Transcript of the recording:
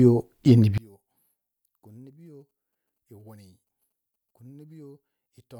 yi nibiyo, kunnibiyo yi wuni, kunnibiyo yi